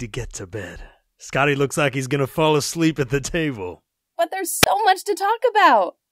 to get to bed. Scotty looks like he's gonna fall asleep at the table. But there's so much to talk about.